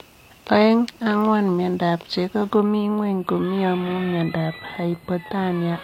Oeng, angwan miondop chego komii ngweny komii amuu miondoop haipotonia